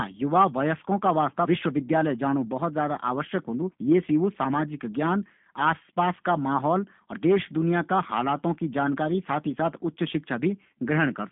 युवा वयस्कों का वास्ता विश्वविद्यालय जाणु बहुत ज्यादा आवश्यक होंदु। ये सी वू सामाजिक ज्ञान, आस पास का माहौल और देश दुनिया का हालातों की जानकारी साथ ही साथ उच्च शिक्षा भी ग्रहण कर